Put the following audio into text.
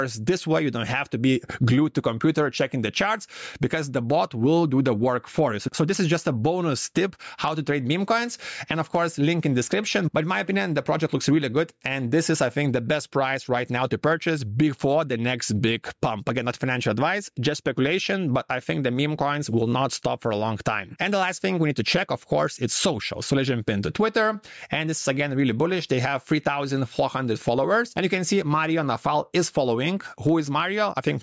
course, this way you don't have to be glued to computer checking the charts because the bot will do the work for you. So, this is just a bonus tip how to trade meme coins. And of course, link in description. But in my opinion, the project looks really good. And this is, I think, the best price right now to purchase before the next big pump. Again, not financial advice, just speculation, but I think the meme coins will not stop for a long time. And the last thing we need to check, of course, it's social. So let's jump into Twitter. And this is again really bullish. They have 3,000 400 followers. And you can see Mario Nawfal is following. Who is Mario? I think